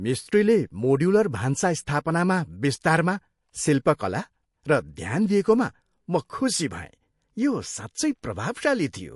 मिस्त्रीसे modular भान्सा स्थापनामा विस्तारमा शिल्पकला र ध्यान दिएकोमा म खुसी भएँ। यो साँच्चै प्रभावशाली थियो।